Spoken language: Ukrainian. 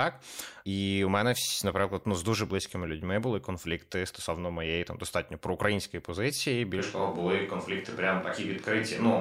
так. І у мене, наприклад, ну, з дуже близькими людьми були конфлікти стосовно моєї там достатньо проукраїнської позиції. Більш того, були конфлікти, прям такі відкриті, ну